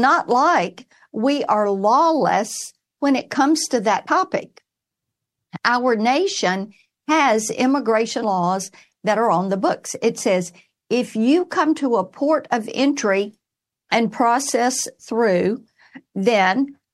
not like we are lawless when it comes to that topic. Our nation has immigration laws that are on the books. It says if you come to a port of entry and process through, then